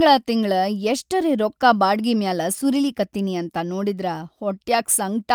ತಿಂಗ್ಳ ಎಷ್ಟರೇ ರೊಕ್ಕಾ ಬಾಡ್ಗಿ ಮ್ಯಾಲ ಸುರೀಲಿಕತ್ತೀನಿ ಅಂತ ನೋಡಿದ್ರ ಹೊಟ್ಯಾಗ್ ಸಂಕ್ಟ